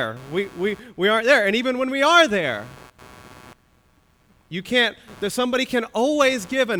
We, we, we aren't there. And even when we are there, you can't, that somebody can always give an